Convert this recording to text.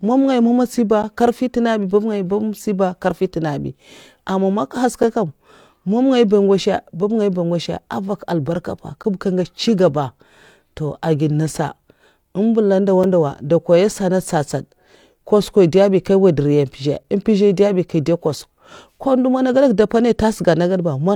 mam ngaya mamatsiba nkarfi ntènga bi babngaya nkarfi ntènga bi ama man nkè nhaska kam, mam mgayan'ba ngwasa babngayan. ba ngwasa ntè nfak albarka nva nkèba nga ngwotsa ncingaba angidènasa ambula ndawa ndawa ndè nkoyi sanasa ntsad tsad nkwasika ndè bi nga ngwod nrinya ntè mpèzah; mpèzah ndè bi nkè ngwoda nriya nkwasikw nko ndo man èh ngada dè npènaè ntasana gèdak ba man